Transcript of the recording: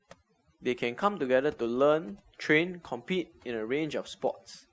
they can come together to learn train compete in a range of sports